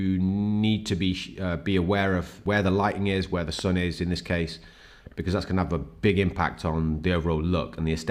need to be, uh, be aware of where the lighting is, where the sun is in this case, because that's gonna have a big impact on the overall look and the